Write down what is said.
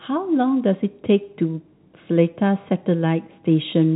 how long does it take to Seletar Satellite Station